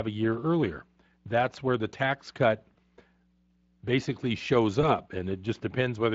a year earlier. That's where the tax cut basically shows up. And it just depends whether